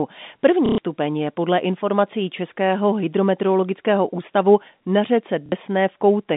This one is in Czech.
První stupeň je podle informací Českého hydrometeorologického ústavu na řece Desné v Koutech